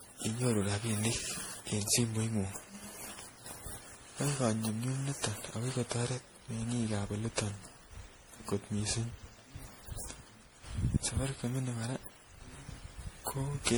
inyoru rabisiek en simoingung ko ki ko nyumnyum nito ako ki kotoret mengik ab oli to kot mising safaricom ini kora